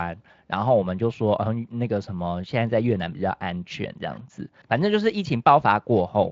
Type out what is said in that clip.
然后我们就说，嗯，那个什么，现在在越南比较安全这样子。反正就是疫情爆发过后，